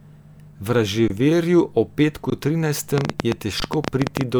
Vraževerju o petku trinajstem je težko priti do